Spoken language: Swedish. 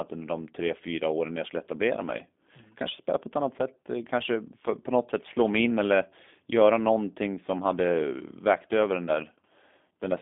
under de tre, fyra åren jag skulle etablera mig. Mm. Kanske spela på ett annat sätt, eh, kanske för, på något sätt slå mig in eller göra någonting som hade vägt över den där, den där